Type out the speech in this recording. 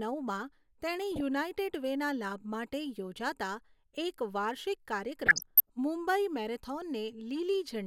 નવમાં, તેણે યુનાઇટેડ વેના લાભ માટે યોજાતા એક વાર્ષિક કાર્યક્રમ, મુંબઈ મેરેથોનને લીલી